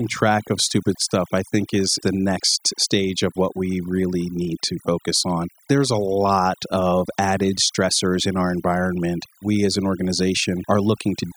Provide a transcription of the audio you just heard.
track of stupid stuff, I think, is the next stage of what we really need to focus on. There's a lot of added stressors in our environment. We as an organization are looking to